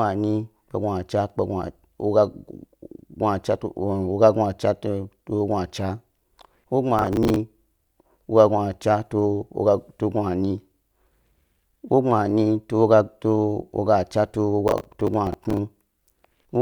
nyi kpe wogachna tu gnunyi, woga nyi kpe wogachna tu gnutnu,